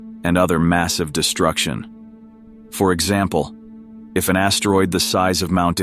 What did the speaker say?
and other massive destruction. For example, if an asteroid the size of Mount